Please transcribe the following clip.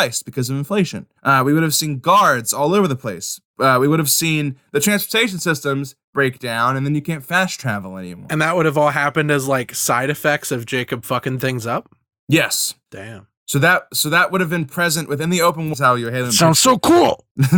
priced because of inflation. Uh, we would have seen guards all over the place. Uh, we would have seen the transportation systems break down, and then you can't fast travel anymore. And that would have all happened as like side effects of Jacob fucking things up. Yes. Damn. So that so that would have been present within the open how you're handling. Sounds so cool.